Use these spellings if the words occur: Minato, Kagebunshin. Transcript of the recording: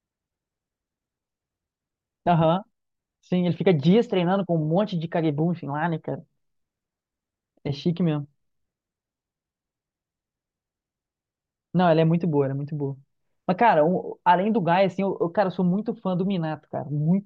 Aham. Sim, ele fica dias treinando com um monte de Kagebunshin lá, né, cara? É chique mesmo. Não, ela é muito boa, ela é muito boa. Mas, cara, o- além do Gaia, assim, eu, eu, cara, eu sou muito fã do Minato, cara. Muito